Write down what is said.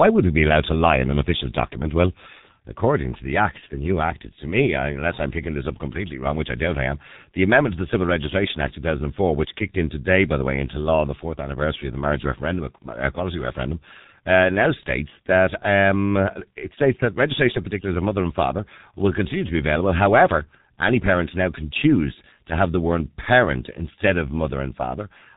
Why would we be allowed to lie in an official document? Well, According to the Act, the new Act, it's to me, uh, unless I'm picking this up completely wrong, which I doubt I am, the amendment to the Civil Registration Act 2004, which kicked in today, by the way, into law on the fourth anniversary of the marriage referendum, uh, equality referendum, uh, now states that um, it states that registration of particulars of mother and father will continue to be available. However, any parent now can choose to have the word parent instead of mother and father.